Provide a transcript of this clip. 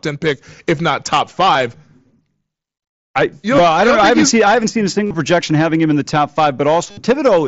ten pick, if not top five. I well, I don't. I haven't you, seen. I haven't seen a single projection having him in the top five. But also, Thibodeaux